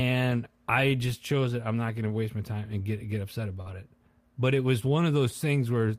and I just chose that I'm not going to waste my time and get get upset about it. But it was one of those things where